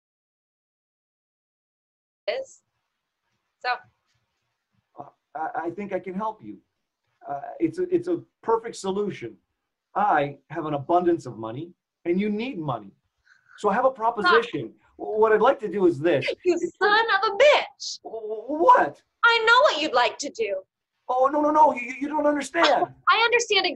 it is. So, uh, I think I can help you. Uh, it's a it's a perfect solution. I have an abundance of money, and you need money. So I have a proposition. What I'd like to do is this. You son of a bitch! What? I know what you'd like to do. Oh, no, no, no. You, you don't understand. I understand